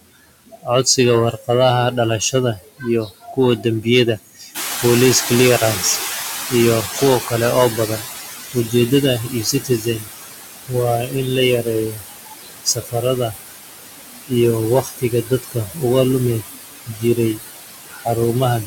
codsiga, waraqadhaha dalashaada iyo kuwa danbiyaadha police clearance [cs,]iyo kuwa kale oo badan, ujedadha e citizen waa in la yareyo safaradha iyo waqtiga dadka oga lumi jire xarumaha